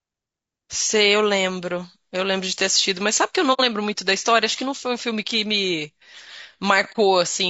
Sei, eu lembro. Eu lembro de ter assistido, mas sabe que eu não lembro muito da história? Acho que não foi um filme que me Marcou assim